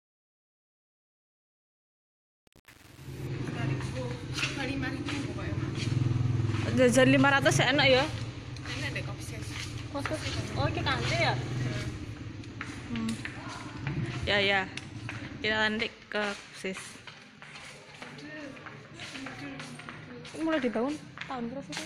pecel lima ribu soto lima ribu jajan lima ratus enak ya enak deh kopsis oh kita nanti ya hmm. hmm. ya ya kita nanti ke kopsis mulai dibangun tahun berapa sih?